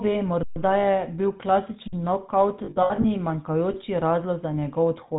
ve, morda je bil klasični nokavt zadnji manjkajoči razlog za njegov odhod.